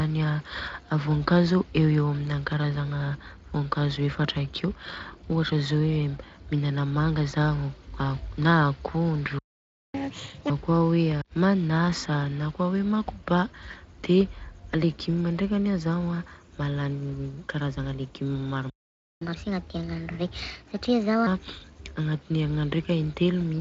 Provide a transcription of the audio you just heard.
eo ho eo amina karazagna voankazo efatra akeo, ohatra zô hoe minana manga zao, na akondro o, nakôa hoe a manasa a, nakôa hoe makoba. De légume ndrekany an zao ma malany a karazagna légume maro maro si agnatiny erignandro reka, satria zao an agnatiny erignandro reka intelo